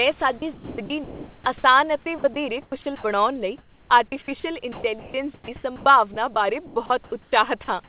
ਮੈਂ ਸਾਡੀ ਜ਼ਿੰਦਗੀ ਨੂੰ ਅਸਾਨ ਅਤੇ ਵਧੇਰੇ ਕੁਸ਼ਲ ਬਣਾਉਣ ਲਈ ਆਰਟੀਫਿਸ਼ਲ ਇੰਟੈਲੀਜੈਂਸ ਦੀ ਸੰਭਾਵਨਾ ਬਾਰੇ ਬਹੁਤ ਉਤਸ਼ਾਹਿਤ ਹਾਂ।